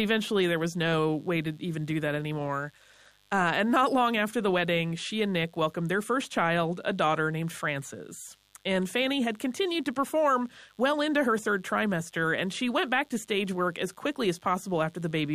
eventually there was no way to even do that anymore. Uh, and not long after the wedding, she and Nick welcomed their first child, a daughter named Frances. And Fanny had continued to perform well into her third trimester, and she went back to stage work as quickly as possible after the baby